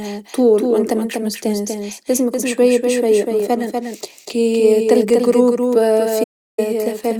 والخاتمة تبعك ،تجهز المحتوى اللي راح تحكي فيه، أبد أبد ما تلتفت لأي مؤثرات